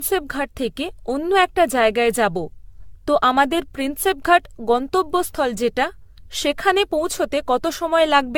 প্রিন্সেপঘাট থেকে অন্য একটা জায়গায় যাব তো আমাদের প্রিন্সেপঘাট গন্তব্যস্থল যেটা সেইখানে পৌঁছোতে কত সময় লাগবে